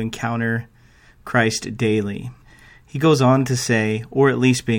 encounter christ daily he goes on to say or at least being